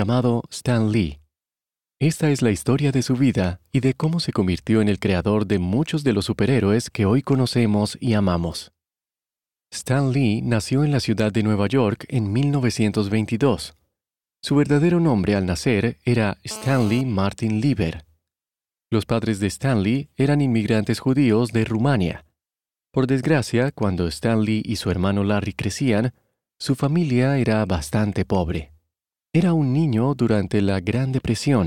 llamado Stan Lee esta es la historia de su vida y de cómo se convirtió en el creador de muchos de los superhéroes que hoy conocemos y amamos. Stan Lee nació en la ciudad de Nueva York en 1922. Su verdadero nombre al nacer era Stanley Martin Lieber. Los padres de Stanley eran inmigrantes judíos de Rumania. Por desgracia, cuando Stanley y su hermano Larry crecían, su familia era bastante pobre. Era un niño durante la Gran Depresión,